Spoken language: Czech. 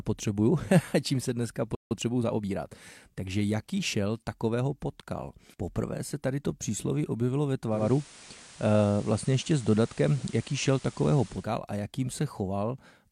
potřebuju a čím se dneska potřebuju zaobírat. Takže jaký šel, takového potkal. Poprvé se tady to přísloví objevilo ve tvaru eh, vlastně ještě s dodatkem, jaký šel takového potkal a jakým se choval